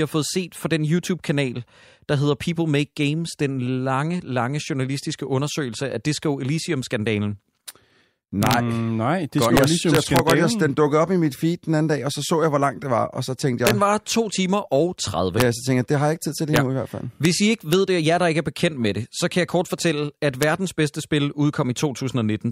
har fået set for den YouTube-kanal, der hedder People Make Games, den lange, lange journalistiske undersøgelse af Disco Elysium-skandalen. Nej. Mm, nej, det skal jeg, jeg, jeg tror godt, jeg, den dukkede op i mit feed den anden dag, og så så jeg, hvor langt det var, og så tænkte jeg... Den var 2 timer og 30. Ja, så tænkte jeg, det har jeg ikke tid til lige ja. nu i hvert fald. Hvis I ikke ved det, og jer, der ikke er bekendt med det, så kan jeg kort fortælle, at verdens bedste spil udkom i 2019.